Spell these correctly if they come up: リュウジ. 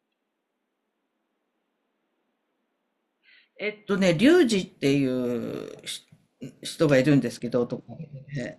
えっとね、リュウジっていうし人がいるんですけど、男の子で。